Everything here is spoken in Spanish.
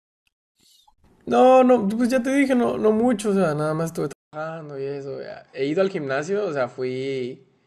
No, no, pues ya te dije, no, no mucho, o sea, nada más estuve trabajando y eso. ya. He ido al gimnasio, o sea, fui.